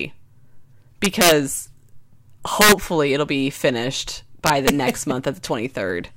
because hopefully it'll be finished by the next month at the 23rd.